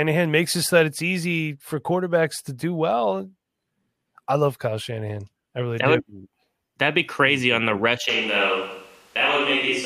Shanahan makes it so that it's easy for quarterbacks to do well. I love Kyle Shanahan. I really that do. Would, that'd be crazy on the rushing though. That would make it